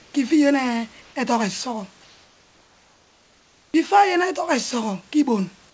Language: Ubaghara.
ke ufu iyene educk esogi before ayen educk esogi ke ibon